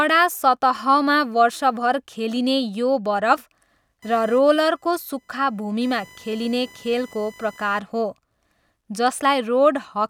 कडा सतहमा वर्षभर खेलिने यो बरफ र रोलरको सुक्खा भूमिमा खेलिने खेलको प्रकार हो, जसलाई रोड